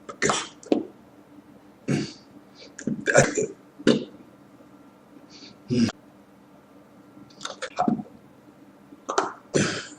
good. Hmm.